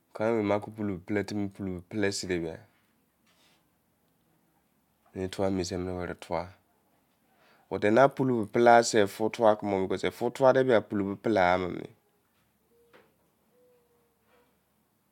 pele fua sei puli fua ba, fon fua komo, fia meleye pulo